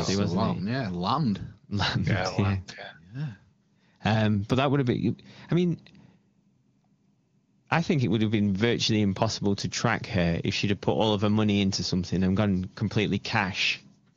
that's, that's one. Yeah, land. Land. Yeah, yeah. land. Yeah. yeah. Um, but that would have been. I mean, I think it would have been virtually impossible to track her if she'd have put all of her money into something and gone completely cash.